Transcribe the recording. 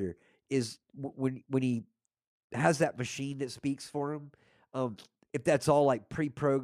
is when when he has that machine that speaks for him, um, if that's all like pre-programmed